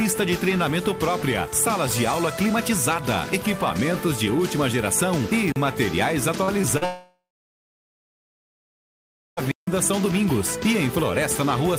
pista de treinamento própria, salas de aula climatizada, equipamentos de última geração e materiais atualizados. Avenida São Domingos e em Floresta, na Rua